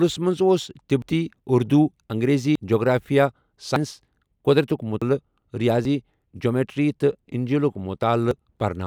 منز اوس تبتی، اردو، انگریزی، جغرافیہ، سائنس، قو٘درتُك مطالعہ، ریٲضی، جیومیٹری تہٕ انجیلُك مُتالعہ پرناونہٕ